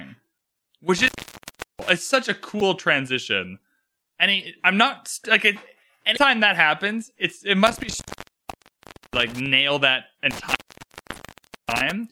which It's such a cool transition. And I'm not like it, anytime that happens, it's it must nail that and time